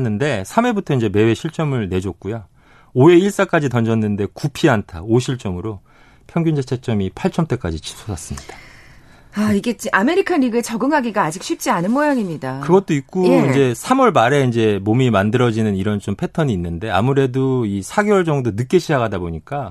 막았는데 3회부터 이제 매회 실점을 내줬고요. 5회 1사까지 던졌는데 9피안타 5실점으로 평균 자체점이 8점대까지 치솟았습니다. 아, 이게 아메리칸 리그에 적응하기가 아직 쉽지 않은 모양입니다. 그것도 있고 예. 이제 3월 말에 이제 몸이 만들어지는 이런 좀 패턴이 있는데 아무래도 이 4개월 정도 늦게 시작하다 보니까